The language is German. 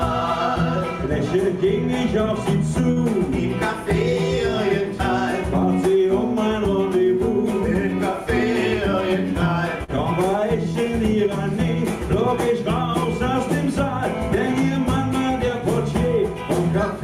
Lächelnd ging ich auf sie zu im Café Oriental. Bat sie um mein Rendezvous im Café Oriental. Kaum war ich in ihrer Nähe ich raus aus dem Saal, denn ihr Mann der Portier vom